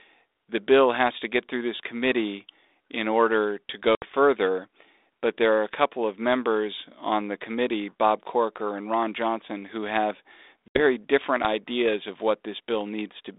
the bill has to get through this committee in order to go further. But there are a couple of members on the committee, Bob Corker and Ron Johnson, who have very different ideas of what this bill needs to